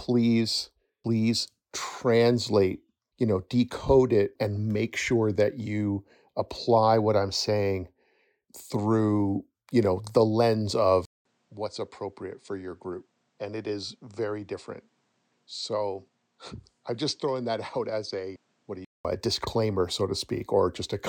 please, please translate, you know, decode it and make sure that you apply what I'm saying through, you know, the lens of what's appropriate for your group. And it is very different. So I'm just throwing that out as a, what do you call it, a disclaimer, so to speak, or just a